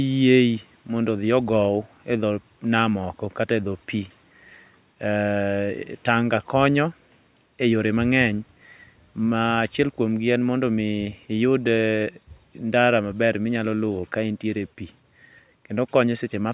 yiei mondo odhi ogow e dho nam oko kata e dhoo pii. Tanga konyo e yore mang'eny ma achiel kuomgi en mondo mi iyud ndara maber ma inyalo luwo ka intiere e pii kendo okonyo seche ma